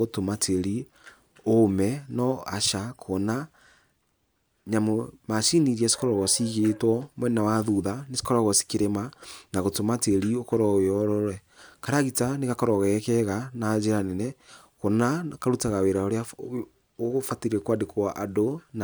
gũtũma tĩĩri ũme. No aca, kũona, nyamũ, macini iria cikoragwo ciigĩtwo mwena wa thutha, cikoragwo cikĩrĩma na gũtũma tĩĩri ũkorwo wĩ orore. Karagita nĩ gakoragwo ge kega na njĩra nene, kũona karutaga wĩra ũrĩa ũgũbataire kũandĩkwo andũ na